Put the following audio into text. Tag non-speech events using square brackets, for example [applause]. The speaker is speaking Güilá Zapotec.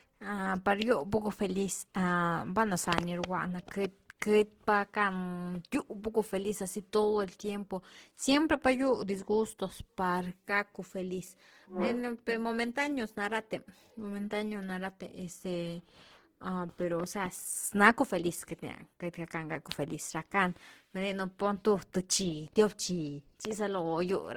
Pag giu packu feliz, vel na za ni rguani náh, queity-queity pa gackan giu packu feliz asi todo el tiempo, siempre pa’ giu disgustos, par gacku feliz [laughs] velna, per momentáneos na rathe-momentanes na rathe, este per osea, nacku feliz queity nia dia queity gackan gacku feliz. rackan val gininu pon tu, th chí, tiop chí chi zalo giu